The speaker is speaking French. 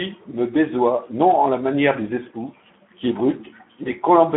Puis, me baisoyt non en la manière des espoux, qui est brute, mais columbellement.